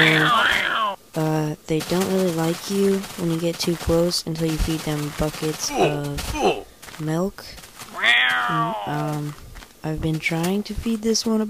uh, they don't really like you when you get too close until you feed them buckets of milk. And, um, I've been trying to feed this one a